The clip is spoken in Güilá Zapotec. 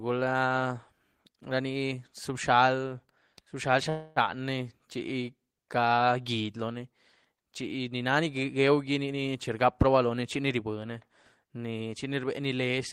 gula ra ní zuubxali-zuubxali xanní, chi ca gyiehd loóni, chi ní naní gweuú gí ni-ni chi rgaprabá loóní chiní ryiebüní chiní rbiení leeh